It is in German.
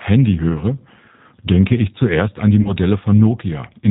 Handy höre, denke ich zuerst an die Modelle von Nokia in den